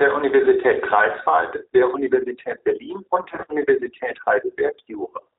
der Universität Greifswald, der Universität Berlin und der Universität Heidelberg Jura.